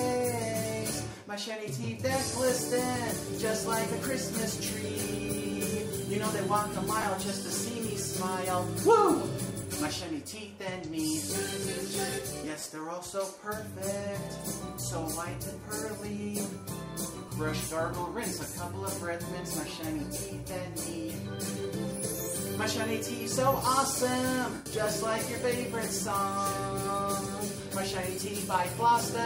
My shiny teeth that glisten just like a Christmas tree. You know they walk a mile just to see me smile. Woo! My shiny teeth and me. Yes, they're all so perfect, so white and pearly. Brush, gargle, rinse, a couple of breath mints. my shiny teeth and me. My shiny teeth so awesome, just like your favorite song. My shiny teeth I floss